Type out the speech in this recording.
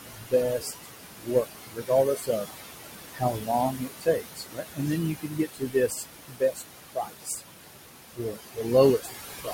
best work, regardless of how long it takes, right? And then you can get to this best price or the lowest